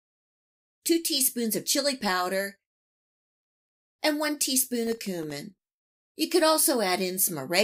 two teaspoons of chili powder, and one teaspoon of cumin. You could also add in some